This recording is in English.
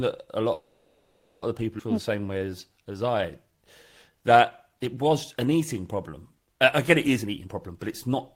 that a lot of the people feel mm. the hmm. same way as as I that it was an eating problem. I get it is an eating problem, but it's not.